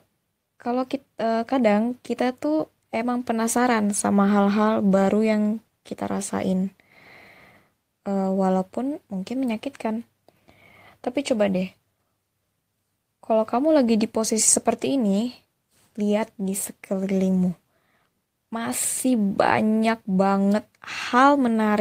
kalau kita uh, eh, kadang kita tuh emang penasaran sama hal-hal baru yang kita rasain uh, walaupun mungkin menyakitkan tapi coba deh kalau kamu lagi di posisi seperti ini lihat di sekelilingmu masih banyak banget hal menarik